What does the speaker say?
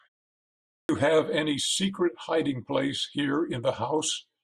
you have any secret hiding place here in the house?